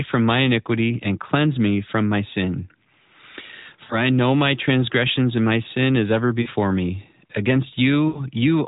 from my iniquity and cleanse me from my sin. For I know my transgressions and my sin is ever before me. Against you, you